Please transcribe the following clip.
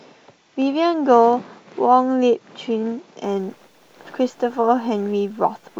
Vivien Goh Wong Lip Chin and Christopher Henry Rothwell